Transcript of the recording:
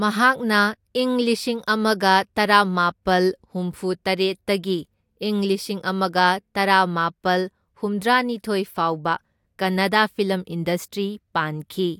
ꯃꯍꯥꯛꯅ ꯏꯪ ꯂꯤꯁꯤꯡ ꯑꯃꯒ ꯇꯔꯥꯃꯥꯄꯜ ꯍꯨꯝꯐꯨꯇꯔꯦꯠꯇꯒꯤ ꯢꯪ ꯂꯤꯁꯤꯡ ꯑꯃꯒ ꯇꯔꯥꯃꯥꯄꯜ ꯍꯨꯝꯗ꯭ꯔꯥꯅꯤꯊꯣꯢ ꯐꯥꯎꯕ ꯀꯟꯅꯥꯗ ꯐꯤꯂꯝ ꯏꯟꯗꯁꯇ꯭ꯔꯤ ꯄꯥꯟꯈꯤ꯫